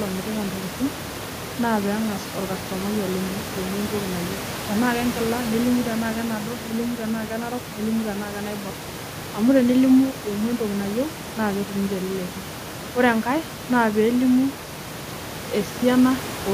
olamirita intoking' naa peeng's orkastomai alimu entoki nayieu tenaa kenkila nelimu tenaa kebado nilimu tenaa enarok nelimu tenaa kenaibor amu tenelimu entoki nayieu naa ketumi telekeki ore enkae naa peelimu esiana oo